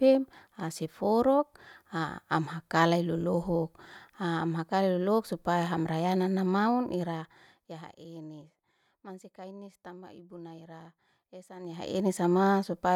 hasiforok hamhakalai luhohok. Am hakali luhohok supaya hamrayana na maun ira ya haenis. Man sikainisi tamba ibu na ira esan ya haenisama supaya